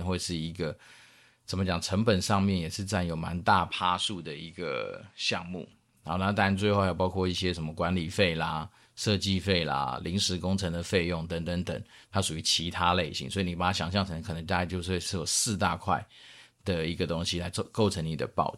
会是一个怎么讲？成本上面也是占有蛮大趴数的一个项目。好，那当然最后还包括一些什么管理费啦、设计费啦、临时工程的费用等等等，它属于其他类型。所以你把它想象成，可能大概就是是有四大块。的一个东西来构构成你的报